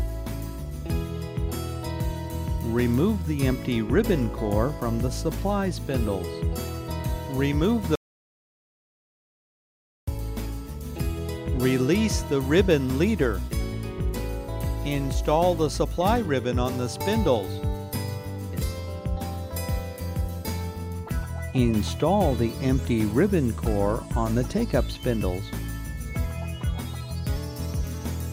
Remove the empty ribbon core from the supply spindles. Remove the Release the ribbon leader. Install the supply ribbon on the spindles. Install the empty ribbon core on the take-up spindles.